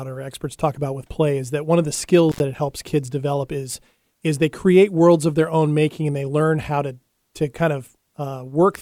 or experts talk about with play is that one of the skills that it helps kids develop is is they create worlds of their own making and they learn how to to kind of uh, work